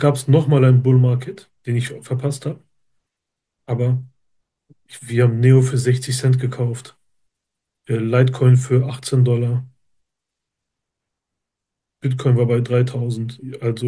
gab es nochmal einen Bull Market, den ich verpasst habe. Aber ich, wir haben Neo für 60 Cent gekauft. äh, Litecoin für 18 Dollar. Bitcoin war bei 3000. Also